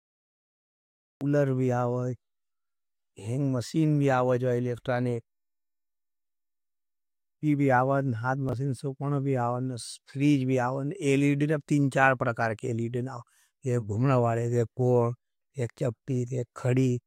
उड़ची नभी एक चार प्रकार का शैंग, भूमना वाली, एद बटना वाली, एड असी कुरची